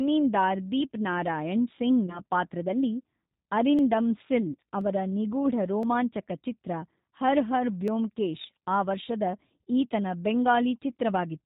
ಜಮೀನ್ದಾರ್ ದೀಪನಾರಾಯಣ್ ಸಿಂಗ್‌ನ ಪಾತ್ರದಲ್ಲಿ ಅರಿಂದಮ್ ಸಿಲ್ ಅವರ ನಿಗೂಢ ರೋಮಾಂಚಕ ಚಿತ್ರ ಹರ್ ಹರ್ ಬ್ಯೋಮಕೇಶ್ ಆ ವರ್ಷದ ಈತನ ಬೆಂಗಾಲಿ ಚಿತ್ರವಾಗಿತ್ತು.